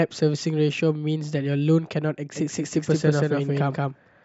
Debt Servicing Ratio means that your loan cannot exceed sixty percent of income